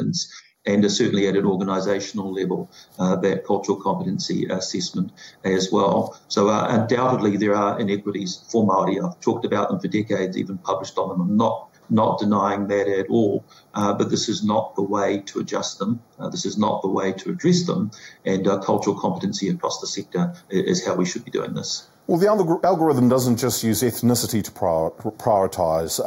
and certainly at an organisational level, uh, that cultural competency assessment as well. So uh, undoubtedly there are inequities for Māori. I've talked about them for decades, even published on them. I'm not not denying that at all. Uh, but this is not the way to adjust them. Uh, this is not the way to address them. And uh, cultural competency across the sector is how we should be doing this. Well, the algorithm doesn't just use ethnicity to prioritise